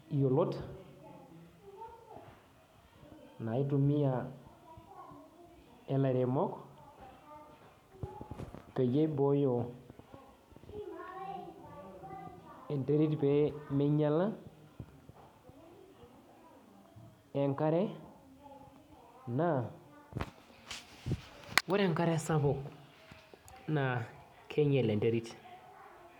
yiolot, naitumia ilairemok, peyie ibooyo enterit peminyala, enkare naa, ore enkare sapuk naa keinyel enterit.